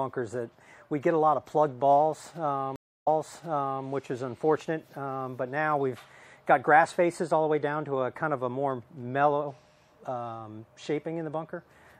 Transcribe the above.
bunkers that we get a lot of plug balls, um, which is unfortunate. Um, but now we've Got grass faces all the way down to a kind of a more mellow um, shaping in the bunker.